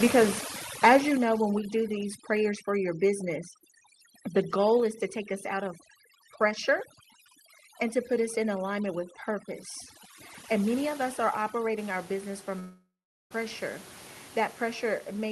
because as you know, when we do these prayers for your business, the goal is to take us out of pressure and to put us in alignment with purpose. And many of us are operating our business from pressure. That pressure may